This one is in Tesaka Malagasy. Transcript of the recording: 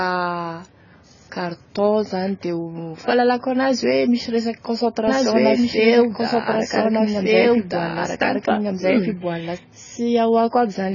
akoraha carton zany da o fahalalako an'azy hoe misy concentration ana feo da arakarakan'igny amin'izay fiboahany lastagny fa hum sy ahoako aby zany